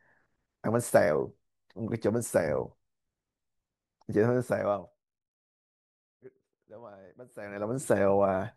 ăn bánh xèo một cái chỗ bánh xèo chị thấy bánh xèo không đúng rồi bánh xèo này là bánh xèo à,